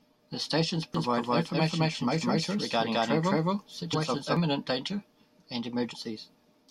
The stations provide information to motorists regarding travel, situations of imminent danger and emergencies.